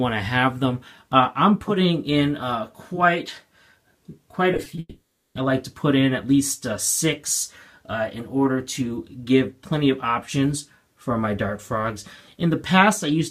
want to have them. Uh, I'm putting in uh, quite quite a few. I like to put in at least uh, six uh, in order to give plenty of options for my dart frogs. In the past, I used